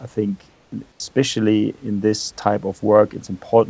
i think especially in this type of work it's important